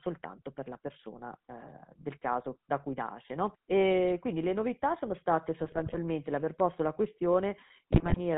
soltanto per la persona eh, del caso da cui nasce. No? E quindi le novità sono state sostanzialmente l'aver posto la questione in